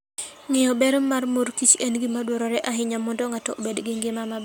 Ng'eyo ber mar mor kich en gima dwarore ahinya mondo ng'ato obed gi ngima